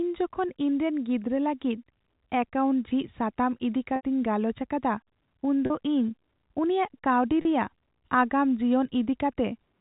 ᱤᱧ ᱡᱚᱠᱷᱚᱱ ᱤᱧᱨᱮᱱ ᱜᱤᱫᱽᱨᱟᱹ ᱞᱟᱹᱜᱤᱫ ᱮᱠᱟᱣᱩᱱᱴ ᱡᱷᱤᱡ ᱥᱟᱛᱟᱢ ᱤᱫᱤ ᱠᱟᱛᱤᱧ ᱜᱟᱞᱚᱪ ᱟᱠᱟᱫᱟ, ᱩᱱᱫᱚ ᱤᱧ ᱩᱱᱤᱭᱟᱜ ᱠᱟᱹᱣᱰᱤ ᱨᱮᱭᱟᱜ ᱟᱜᱟᱢ ᱡᱤᱭᱚᱱ ᱤᱫᱤ ᱠᱟᱛᱮ